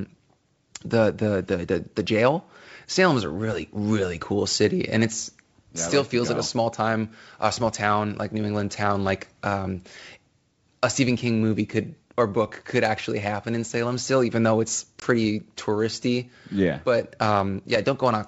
the the the the, the jail. is a really really cool city, and it's yeah, still like feels like a small time, a uh, small town, like New England town, like um, a Stephen King movie could or book could actually happen in Salem still, even though it's pretty touristy. Yeah. But um, yeah, don't go in